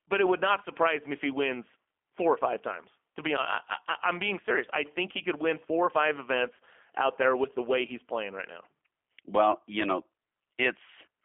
but it would not surprise me if he wins four or five times. To be honest, I, am being serious. I think he could win four or five events out there with the way he's playing right now. Well, you know, it's